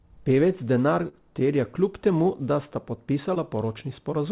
Pevec denar terja kljub temu, da sta podpisala poročni sporazum.